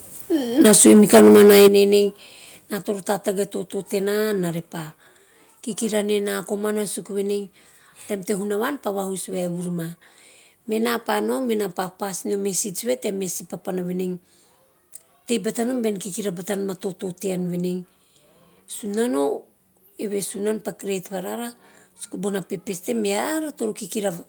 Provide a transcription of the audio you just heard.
na sue makinanom ana eneinei ena toro tatagi a toto tena ena re pa kihara ne pa komana suku vanei a team te hunavan pa vahus vaevuruma mena pa nao mena pa pass neo message vai tea meha si papana vanei tei batanom bean kikiira batanom a toto tean, venei a sunano eve sunano topa create varara suku bona purpose teve, me iara toro kikira,